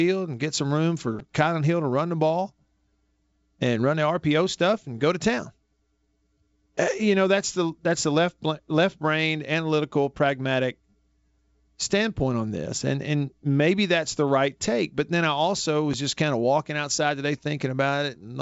field and get some room for Kylin Hill to run the ball and run the RPO stuff and go to town. Uh, you know that's the that's the left left brain analytical pragmatic standpoint on this and and maybe that's the right take but then i also was just kind of walking outside today thinking about it and